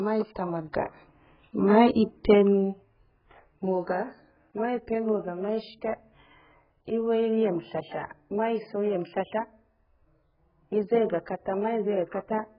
man eh slembad ga man eh mpan muga mai mpon muga man eh shke eh nwoy nyem ntasla'a man eh sau nyem ntasla eh nzi kata man eh nzi kata